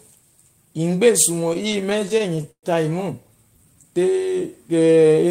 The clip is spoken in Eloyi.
igbensu mo iyi meji enyi tayi mo ai de